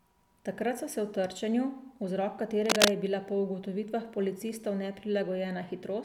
Takrat so se v trčenju, vzrok katerega je bila po ugotovitvah policistov neprilagojena hitrost,